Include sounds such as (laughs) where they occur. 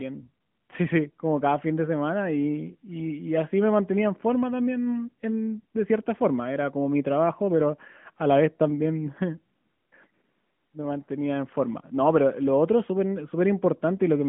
también, sí, sí, como cada fin de semana y, y- y así me mantenía en forma también, en, de cierta forma. Era como mi trabajo, pero a la vez también (laughs) me mantenía en forma. No, pero lo otro súper súper importante y lo que